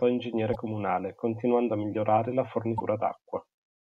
ingegnere comunale, continuando a migliorare la fornitura d'acqua.